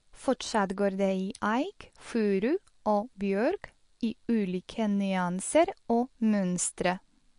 Fortsatt går det i eik, furu og bjørk - i ulike nyanser og mønstre.